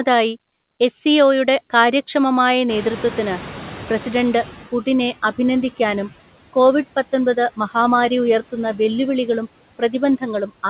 എസ്സിഒയുടെ കാര്യക്ഷമമായ നേതൃത്വത്തിന് പ്രസിഡന്റ് പുടിനെ അഭിനന്ദിക്കാനും കോവിഡ് പത്തൊന്‍പത് മഹാമാരി ഉയർത്തുന്ന വെല്ലുവിളികളും പ്രതിബന്ധങ്ങളും